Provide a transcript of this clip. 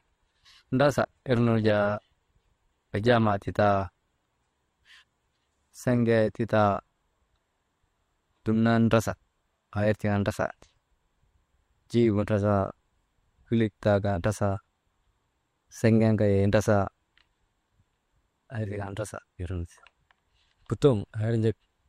Drasa irnu jaa kajaanaa ti taa, seŋee ti taa duman drasa aa ir tiŋ andaka drasa, jigu drasa, kulek taa kaa drasa siŋen kaa yay drasa, aa ir ka drasa irnu ti, mbutoŋ aa irnu jaa